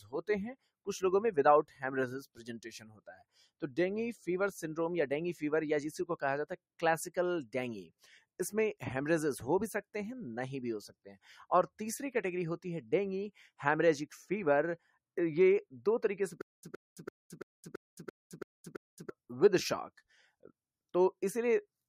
होते हैं कुछ लोगों में विदाउट हैम प्रेजेंटेशन होता है तो डेंगी फीवर सिंड्रोम या डेंगी फीवर या जिसे को कहा जाता है क्लासिकल डेंगी इसमें हेमरेजेस हो भी सकते हैं नहीं भी हो सकते हैं और तीसरी कैटेगरी होती है डेंगी हेमरेजिक फीवर ये दो तरीके से और विद शॉक तो इसीलिए